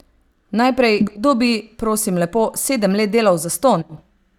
Najprej, kdo bi, prosim lepo, sedem let delal zastonj?